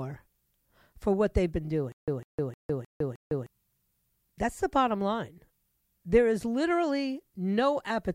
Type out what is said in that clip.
for what they've been doing. That's the bottom line. There is literally no